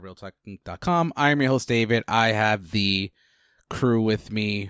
you by com. I'm your host, David. I have the crew with me,